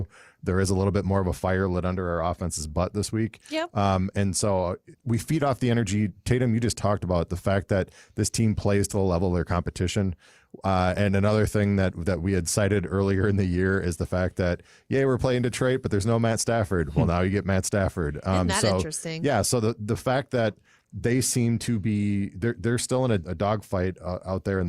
there is a little bit more of a fire lit under our offense's butt this week. Yep. Um, and so uh, we feed off the energy. Tatum, you just talked about the fact that this team plays to the level of their competition. Uh, and another thing that that we had cited earlier in the year is the fact that yeah we're playing Detroit, but there's no Matt Stafford. Well, now you get Matt Stafford. Um, Isn't that so, interesting? Yeah. So the the fact that they seem to be they're they're still in a, a dogfight uh, out there in